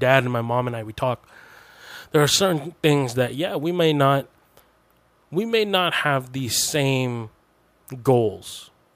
dad and my mom and I we talk, there are certain things that yeah we may not we may not have the same goals,